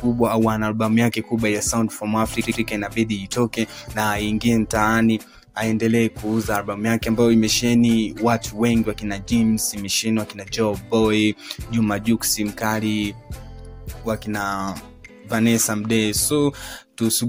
kikubwa, au ana albamu yake kubwa ya Sound from Africa, inabidi itoke na ingie mtaani aendelee kuuza albamu yake ambayo imesheni watu wengi wakina James, imesheni wakina Joe Boy, Juma Jux, Mkali wakina Vanessa Mdee. So